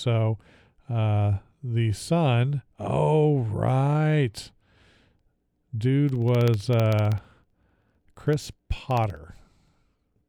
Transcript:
So, uh, the son. Oh right, dude was uh, Chris Potter.